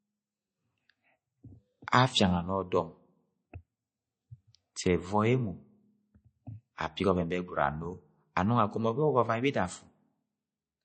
afianga ni ọdọm sẹ ẹvọi ẹmo apigi ọvẹn bẹ gwud ano anọng agọmọ bẹ ọvavai bida afu,